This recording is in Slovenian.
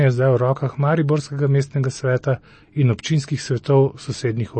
je zdaj v rokah mariborskega mestnega sveta in občinskih svetov sosednjih